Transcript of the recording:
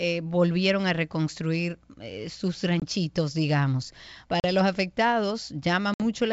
eh, volvieron a reconstruir eh, sus ranchitos, digamos. Para los afectados llama mucho la